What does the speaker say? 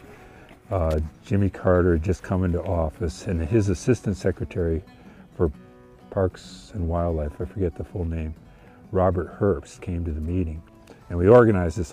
Uh, Jimmy Carter had just come into office, and his assistant secretary for Parks and Wildlife, I forget the full name, Robert Herbst, came to the meeting. And we organized this